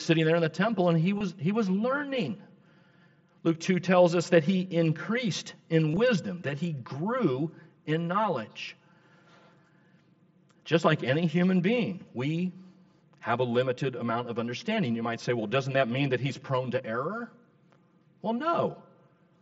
sitting there in the temple and he was, he was learning. Luke 2 tells us that he increased in wisdom, that he grew in knowledge. Just like any human being, we have a limited amount of understanding. You might say, well, doesn't that mean that he's prone to error? Well, no.